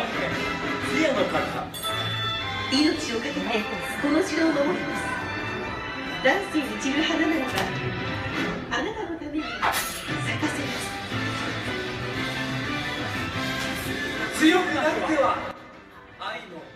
この城を守りますダンスに散る花ならばあなたのために咲かせます強くなっては愛も